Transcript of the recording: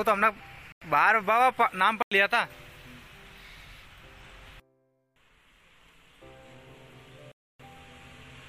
तो हमने बाहर बाबा नाम पर लिया था